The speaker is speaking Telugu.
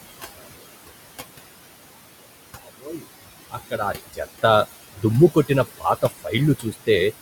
బ్యాంకు వెనుకకు వెళ్ళాను. అయ్యబాబోయ్, అక్కడ ఆ చెత్త, దుమ్ముకొట్టిన పాత ఫైళ్లు చూస్తే